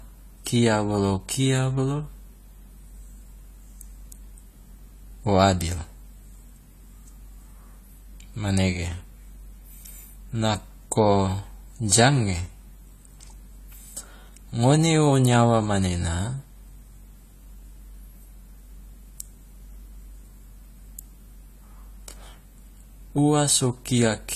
kia bolo kia bolo wo adil, manege. Nako jange, ngone o nyawa manena ua so kia-